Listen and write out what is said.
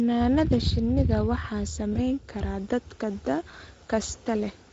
Xannaanada shinnida waxaa samayn kara dadka da' kasta leh.